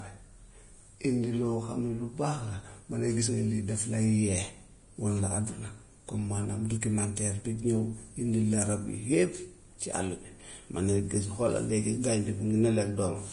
indil loo xam ne lu baax la dangay gis ne lii daf lay yee, wan la àdduna comme maanaam documentaire bi boo indil la rab yi yëpp ci àll bi. Mën nañ gis xoolal léegi gaynde bi mu ngi le ak doomam,